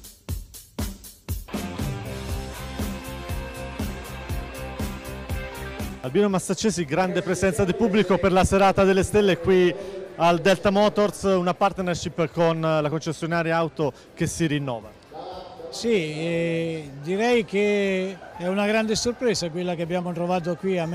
Albino Massaccesi, grande presenza di pubblico per la serata delle stelle qui al Delta Motors, una partnership con la concessionaria auto che si rinnova. Sì, eh, direi che è una grande sorpresa quella che abbiamo trovato qui a